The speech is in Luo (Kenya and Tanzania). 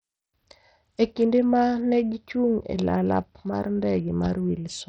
e kinde ma ne gichung’ e alap mar ndege mar Wilson.